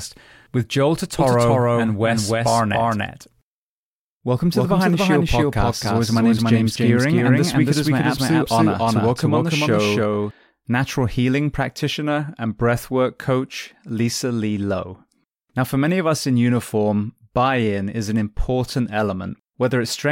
with Joel Totoro and Wes Barnett. Welcome to the Behind the Shield podcast. As always, my name is James Geering, and this week it is my absolute honor to welcome on the show natural healing practitioner and breathwork coach Lisalee Loew. Now, for many of us in uniform, buy in is an important element. Whether it's strength